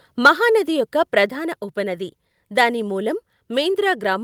మహానది యొక్క ప్రధాన ఉపనది, దాని మూలం మేంద్ర